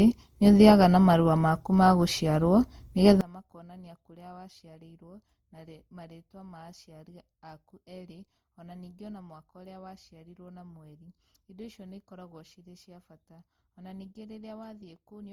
nĩ ũthiaga na marũa maku ma gũciarwo, nĩgetha makonania kũrĩa waciarĩirwo, marĩtwa ma aciari aku erĩ, ona ningĩ ona mwaka ũrĩa waciarirwo na mweri. Indo icio nĩ ikoragwo cirĩ cia bata. Ona ningĩ rĩrĩa wathiĩ kũu nĩ